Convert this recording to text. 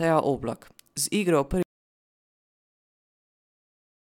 Teja Oblak: "Z igro v prvi